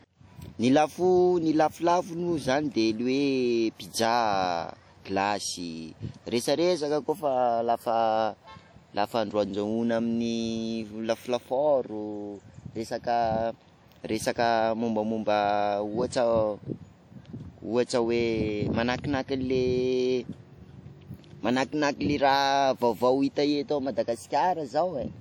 ny lafo ny lafolafo moa zany de ny hoe pizza, glasy rehetra rehetra zany koa fa la fa la fa andrahondrahona amin'ny lafolafaoro, resaka resaka mombamomba ohatra ohatra hoe manahinahiky manahikinahiky le raha vaovao hita eto Madagasikara.